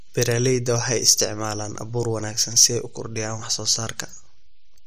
Beeralayda waxay isticmaalaan abuur wanaagsan si ay u kordhiyaan wax soo saarka.